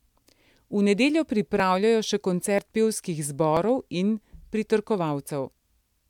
V nedeljo pripravljajo še koncert pevskih zborov in pritrkovalcev.